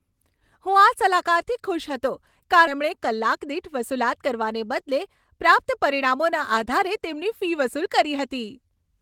હું આ સલાહકારથી ખુશ હતો કારણ તેમણે કલાકદીઠ વસુલાત કરવાને બદલે પ્રાપ્ત પરિણામોના આધારે તેમની ફી વસૂલ કરી હતી.